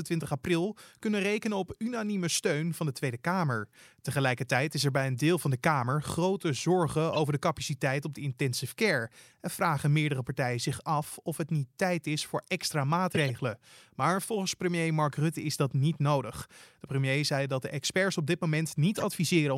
28 april kunnen rekenen op unanieme steun van de Tweede Kamer. Tegelijkertijd is er bij een deel van de Kamer grote zorgen over de capaciteit op de intensive care en vragen meerdere partijen zich af of het niet tijd is voor extra maatregelen. Maar volgens premier Mark Rutte is dat niet nodig. De premier zei dat de experts op dit moment niet adviseren